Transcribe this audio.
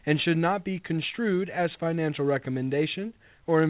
and should not be construed as financial recommendation or